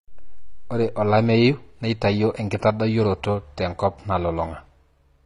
ore olameyu neitayio enkitadoyioroto te nkop nalulung'a